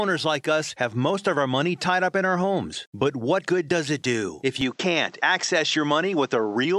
Homeowners like us have most of our money tied up in our homes. But what good does it do if you can't access your money with a real